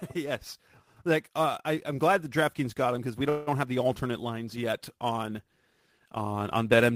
yes. Like uh, I, I'm glad the DraftKings got him because we don't have the alternate lines yet on on on